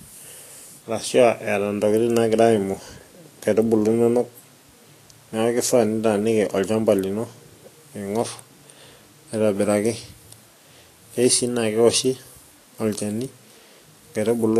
arashua eeta ntokitin nagira aimu inkaitubulu inonok neeku kifaa nitaaniki olchamba lino aing'orr aitobiraki kei sii naa kewoshi olchani inkaitubulu